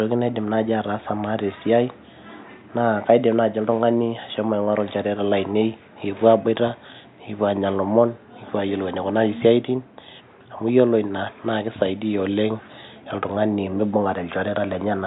toki naidim naji ataasa maata esiai, naa kaidim naji oltung'ani ashomo aing'oru ilchoreta lainei, nikipuo aiboita, nikipuo anya lomon, nikipuo ayiolou enikunari siaitin, amu yiolo ina, na kisaidia oleng' oltung'ani mibung'are ilchoreta lenyanak.